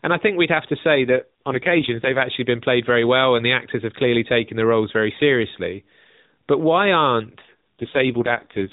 And I think we'd have to say that on occasions they've actually been played very well and the actors have clearly taken the roles very seriously. But why aren't disabled actors